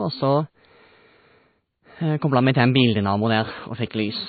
Og så kobla vi til en bildynamo der og fikk lys.